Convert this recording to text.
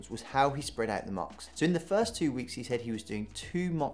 was how he spread out the mocks. So in the first two weeks, he said he was doing two mocks